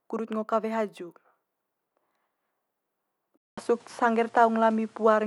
kudut ngo kawe haju, masuk sangge'r taung lami puar